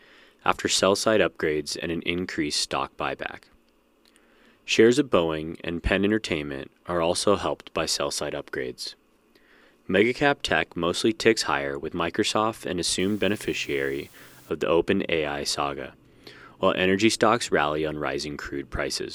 after sell side upgrades and an increased stock buyback. Shares of Boeing and Penn Entertainment are also helped by sell side upgrades. Megacap Tech mostly ticks higher with Microsoft an assumed beneficiary of the Open AI saga, while energy stocks rally on rising crude prices.